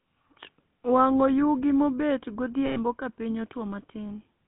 Wang'o yugi mobet godhiambo ka piny otwo matin